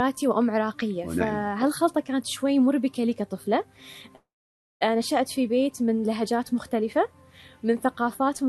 وام عراقيه ونعم. فهالخلطه كانت شوي مربكه لي كطفله آه نشات في بيت من لهجات مختلفه من ثقافات